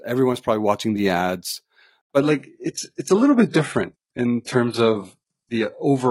everyone's probably watching the ads, but like it's it's a little bit different in terms of the uh, overall